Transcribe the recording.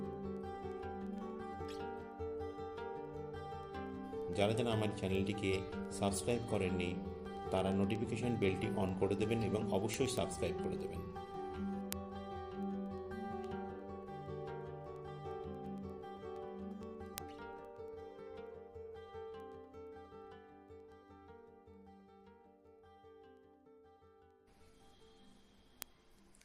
যারা যেন আমার চ্যানেলটিকে সাবস্ক্রাইব করেননি তারা নোটিফিকেশন বেলটি অন করে দেবেন এবং অবশ্যই সাবস্ক্রাইব করে দেবেন